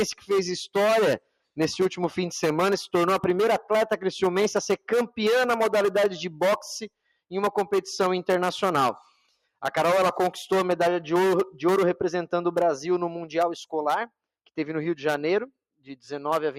que fez história nesse último fim de semana e se tornou a primeira atleta criciumense a ser campeã na modalidade de boxe em uma competição internacional. A Carol ela conquistou a medalha de ouro, de ouro representando o Brasil no Mundial Escolar, que teve no Rio de Janeiro, de 19 a